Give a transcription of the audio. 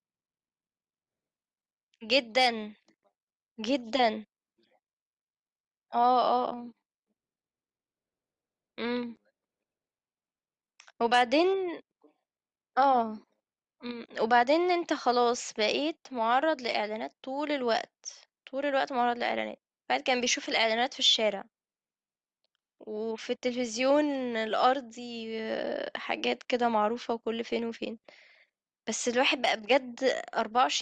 جدا جدا اه اه اه امم وبعدين اه إمم، وبعدين أنت خلاص بقيت مُعرّض لإعلانات طول الوقت، طول الوقت مُعرّض لإعلانات، الواحد كان بيشوف الإعلانات في الشارع، وفي التلفزيون الأرضي آه، حاجات كده معروفة وكل فين وفين، بس الواحد بقى بجد 24